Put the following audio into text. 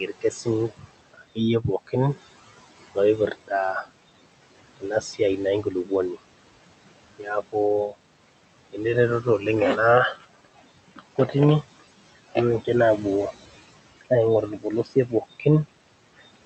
irkesin akeyie pookin loipirrta ena siai naa enkulupuoni niaku eneretoto oleng ena kotini amu ninche naapuo aing'orr irpolosie pooki